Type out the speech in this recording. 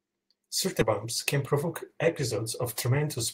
Certain bumps can provoke episodes of tremendous